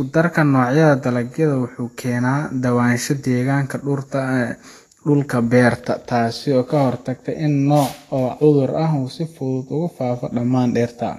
darka noocyada dalagyada wuxuu keenaa kala duwanaansho deegaanka dhulka beerta, taasoo ka hortagta in hal nooc oo cudur ah uu si fudud ugu faafo dhammaan dhirta.